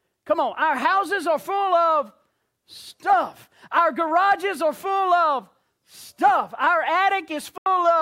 Come on, our houses are full of stuff, our garages are full of stuff, our attic is full